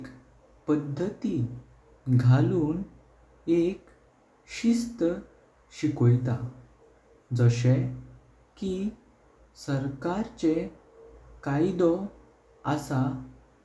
पधती घाळून एक शिस्त शिकवयता जशे की सरकारचे कायदो असा।